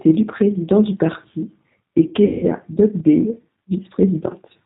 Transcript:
élu président du parti et Kezia Dugdale, vice-présidente.